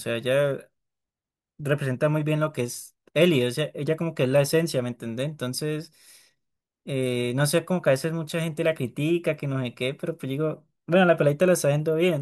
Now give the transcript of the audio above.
sea, ella representa muy bien lo que es Ellie, o sea, ella como que es la esencia, ¿me entendés? Entonces, eh, no sé, como que a veces mucha gente la critica, que no sé qué, pero pues digo, bueno, la peladita la está haciendo bien,